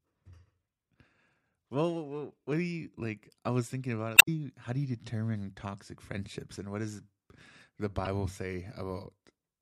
Well, what do you like? I was thinking about you? How do you determine toxic friendships, and what does the Bible say about